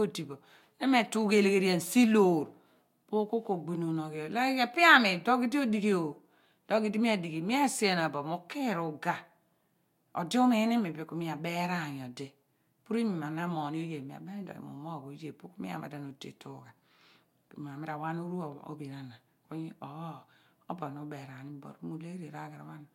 odi bo yina me tugha elegherian si lor puru ku ko gbi nun like epe ami po ku idi odighio iduo ku edi mi adighi mi asianaan bo mi uki iugah odi umiin imi biu ku mi aberaen nyodi upuru imi ma mi amoghni oye mi abem iduon mi umogh oye piri ku mi a madan otu iitugha ma mira wa ghan ru ophin ana ku yi ooh obo na uberaan ni mi but yi mi ulegheri raghara pha na